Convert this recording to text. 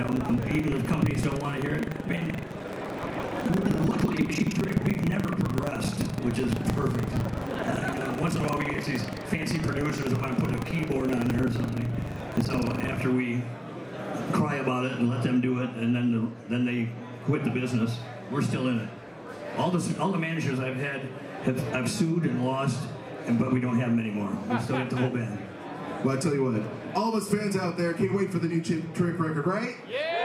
know, even the companies don't want to hear it. I mean, luckily, Cheap Trick, we've never progressed, which is perfect. Uh, once in a while, we get these fancy producers that want to put a keyboard on there or something. And so after we cry about it and let them do it, and then the, then they quit the business. We're still in it. All the all the managers I've had have I've sued and lost, and but we don't have them anymore. We still have the whole band. Well, I tell you what, all of us fans out there can't wait for the new trip Trick record, right? Yeah!